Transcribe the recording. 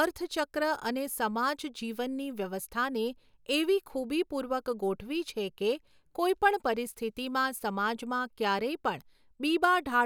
અર્થચક્ર અને સમાજજીવનની વ્યવસ્થાને એવી ખૂબીપૂર્વક ગોઠવી છે કે, કોઈપણ પરિસ્થિતિમાં સમાજમાં ક્યારેય પણ બીબાઢાળપણું